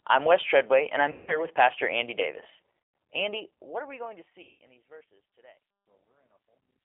I'm Wes Treadway, and I'm with Pastor Andy Davis. Andy, what are we going to see in these verses today? Well, we're in a whole new